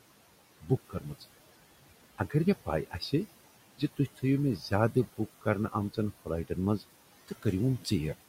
Book کرمژ اگر مےٚ پے آسہا ز تہۍ تھٲوو مےٚ زیٛادٕ بک کرنہٕ آمژن فلایٹن منٛز تہٕ کٔریوم ژیر۔